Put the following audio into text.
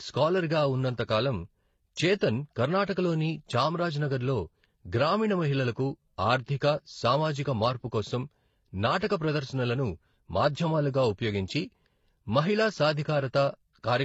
స్కాలర్గా ఉన్నంత కాలం, చేతన్ కర్ణాటకలోని చామ్రాజ్నగర్లో గ్రామీణ మహిళలకు ఆర్థిక, సామాజిక మార్పు కోసం నాటక ప్రదర్శనలను మాధ్యమాలుగా ఉపయోగించి మహిళా సాధికారత